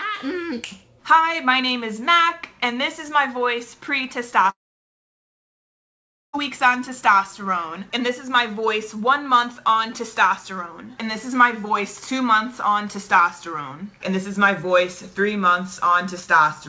ah, mm. Hi, my name is Mack, and this is my voice pre-testosterone. weeks on testosterone. And this is my voice one month on testosterone. And this is my voice two months on testosterone. And this is my voice three months on testosterone.